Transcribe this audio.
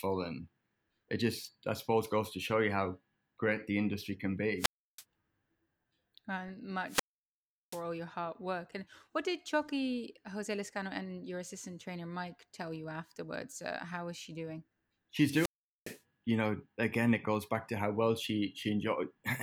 and it just I suppose goes to show you how great the industry can be and much all your hard work. And what did Chucky, Jose Lezcano, and your assistant trainer Mike tell you afterwards? Uh, how is she doing? She's You know, again, it goes back to how well she she enjoy,